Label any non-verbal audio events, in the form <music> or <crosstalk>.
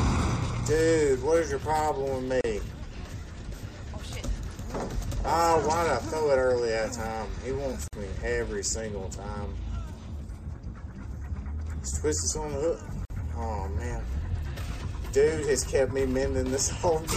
Dude, what is your problem with me? Ah, oh, why'd I throw it early that time? He wants me every single time. Just twist this on the hook. Oh, man. Dude has kept me mending this whole <laughs>